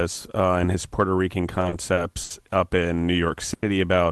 uh, and his Puerto Rican concepts up in New York City about